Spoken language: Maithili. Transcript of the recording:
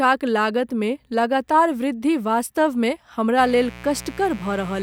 लागतमे लगातार वृद्धि वास्तवमे हमरालेल कष्टकर भऽ रहल